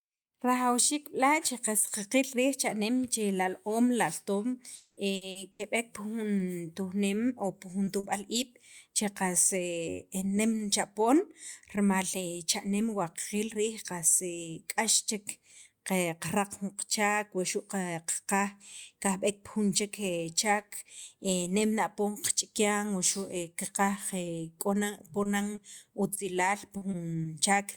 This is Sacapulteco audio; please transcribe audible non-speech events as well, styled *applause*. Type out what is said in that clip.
Rajawxiik b'la' che qas qaqil riij cha'neem che lal oom laltoom keb'eek pi jun tujneem o pi jun tujb'al iib' che qas v nem cha poon rimal cha'neem wa qaqil riij qas *hesitation* qas k'ax chek qaraq jun qachaak wuxu' qaqaj kajb'eek pi jun che chaak e nem na poon qachikyan *hesitation* qaqaj wuxu' k'o na poon nan utzilaal pi jun chaak